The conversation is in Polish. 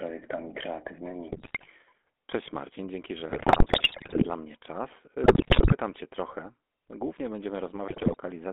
projektami kreatywnymi. Cześć Marcin, dzięki, że znalazłeś e, dla mnie czas. E, przepytam Cię trochę. Głównie będziemy rozmawiać o lokalizacji